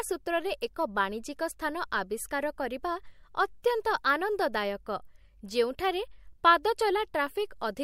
ସୂତ୍ରରେ ଏକ ବାଣିଜ୍ୟିକ ସ୍ଥାନ ଆବିଷ୍କାର କରିବା ଅତ୍ୟନ୍ତ ଆନନ୍ଦଦାୟକ, ଯେଉଁଠାରେ ପାଦଚଲା ଟ୍ରାଫିକ୍